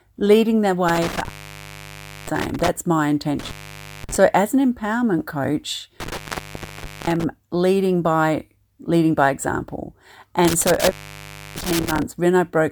leading the way That's my intention. So, as an empowerment coach, leading by leading by example. And months, when I broke